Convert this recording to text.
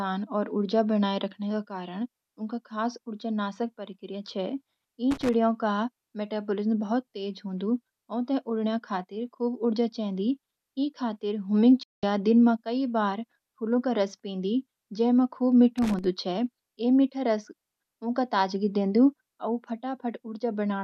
उड़ान और ऊर्जा बनाए रखने का कारण उन्नका खास उर्जा नाशक प्रक्रिया छै। इन चिड़ियों का मेटाबोलिज्म बहौत तेज़ होन्दो, अऊ तें उड़ण्या खतिर खूब ऊर्जा चाहन्दी। ई ख़ातीर हुम्मिंगचिड़ी दिन में कई बार फूलां का रस पिण्दी, जे में खूब मीठा होन्दो छै। ऐ मीठो रस उंका ताजगी देन्दो, अऊ फटाफट ऊर्जा बनाँण